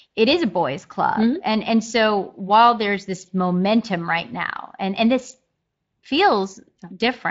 it is a boys club mm-hmm. and and so while there's this momentum right now and and this feels different